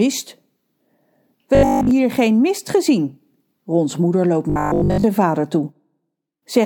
mist. We hebben hier geen mist gezien. Rons moeder loopt naar Ron en zijn vader toe. Zeg